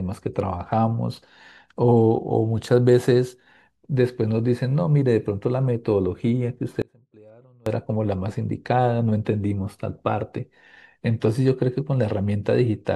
temas que trabajamos o, o muchas veces después nos dicen, no, mire, de pronto la metodología que ustedes era como la más indicada, no entendimos tal parte. Entonces yo creo que con la herramienta digital